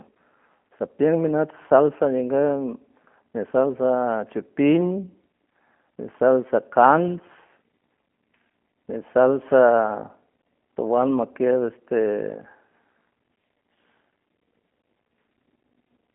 septiem nimas salsa ninguerd ñi salsa chipil nisalsa cans nisalsa suguand maqueir este